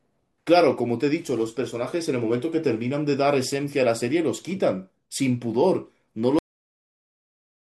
claro, como te he dicho, los personajes en el momento que terminan de dar esencia a la serie los quitan, sin pudor. No